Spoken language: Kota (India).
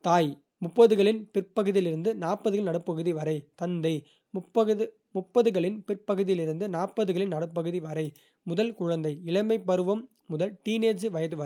தாய் களின் பிற்பகுதியிலிருந்து களின் நடுப்பகுதி வரை. தந்தை களின் பிற்பகுதியிலிருந்து களின் நடுப்பகுதி வரை. முதல் குழந்தை இளமைப் பருவம் முதல் டீன் ஏஜ் வயது